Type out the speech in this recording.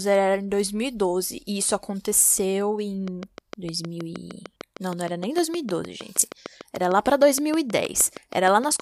era em 2012 e isso aconteceu em 2000 e... não, não era nem 2012, gente. Era lá para 2010. Era lá nas